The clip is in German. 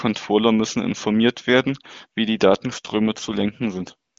Controller müssen informiert werden, wie die Datenströme zu lenken sind.